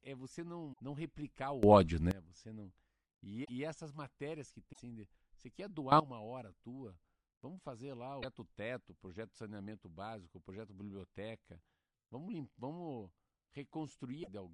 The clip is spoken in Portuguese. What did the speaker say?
é você não, não replicar o ódio, né? Você não. E, e essas matérias que tem, assim, de, você quer doar uma hora tua? Vamos fazer lá o projeto teto, o projeto saneamento básico, o projeto biblioteca. Vamos, lim... vamos reconstruir de